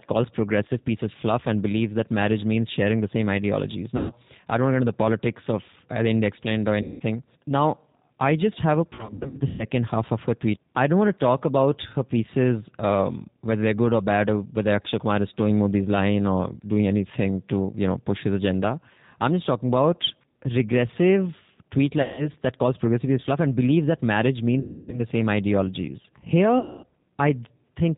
calls progressive pieces fluff and believes that marriage means sharing the same ideologies. I don't get into the politics of either uh, India Explained or anything. Now, I just have a problem with the second half of her tweet. I don't want to talk about her pieces, um, whether they're good or bad, or whether Akshay Kumar is towing Modi's line or doing anything to you know push his agenda. I'm just talking about regressive tweet like this that calls progressivism fluff and believes that marriage means same ideologies. Here, I think